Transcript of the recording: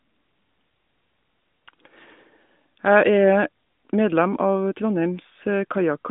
Jeg er medlem av Trondheims Kajakklubb.